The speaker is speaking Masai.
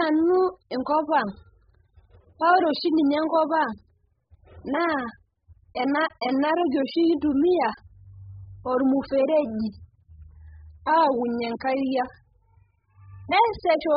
nanu enkop ang' paa ore oshi ninye enkopang' naa enatoki oshi kintumiya olmuferegi aawokunye inkariak, nesesha